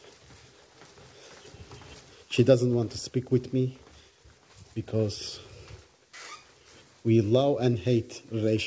She doesn't want to speak with me because we love and hate relation.